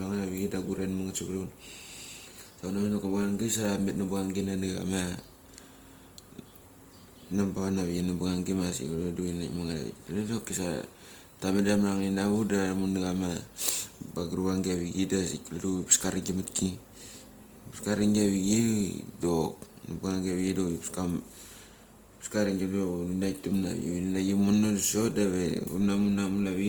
nget nget avichei da aguran mangat savarat hut. Sa kule hut avik neka bangangi sa tamet nabangani nani namba wan ma asik huret diva huri naika manget avik. Kule doki sa tamet da tamaranget inavok da tarumuachama ba kuru vangi avchei dok nabangangi avik dak huripes karigi diva huri naik tamna. Huri naik imono da sot, dave hutnumu, nanu namu avichei